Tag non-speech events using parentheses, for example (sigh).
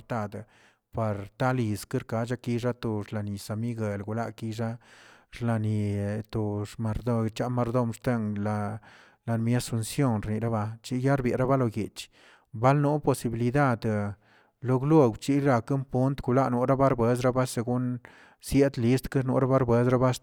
partad, par taliz xkakad kixa to xnnianis miguel wlaki axlani to (unintelligible) xmdom xten laa lamies sunción (unintelligible) chiyar rberawa guich banno posibilidade loglow chidarne ponto nora babuelsrbr según siet lis kkeno barwes basba